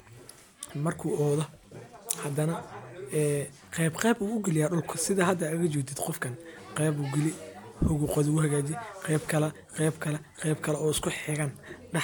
marku uu odho haddana ee qeyb qeyb u galiya dhulku sida hada uga jedid qofkan qeyb u galiya ugu qodhi uhagaaji qeyb kale qeyb kale qeyb kale usko xeeqan